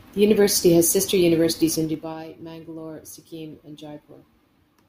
The university has sister universities in Dubai, Mangalore, Sikkim, and Jaipur.